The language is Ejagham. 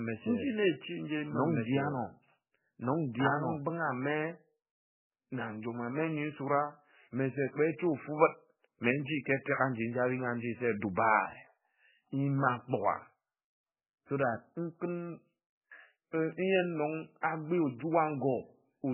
nji na eji nji eyimi mme se nnon nde áno ka mbinghe ame na njom ame ńyi nsud a mme se ejoe ofu bid mme nji ka etek aji nji abiń-a-se Dubai ńyim ágbugha so that nkún ńyin nno agbe oju ágo